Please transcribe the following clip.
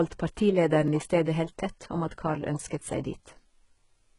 holdt partilederen i stedet helt tett om at Carl ønsket seg dit.